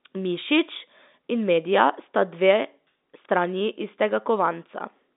Mišič in Medja sta dve strani istega kovanca.